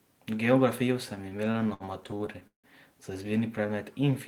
Geografijo sem imela na maturi za izbirni predmet in